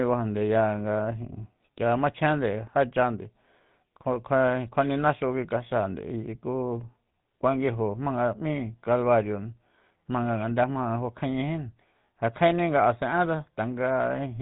kuajandeya nga ijin k'ia machjende já chande kjua- kjua- kjuaninaxu kui kaxáande ku kunguijo jmanga m'í kalbario jmanga ngande jmanga kuakjañají ja kjaenni nga asen'etse tanga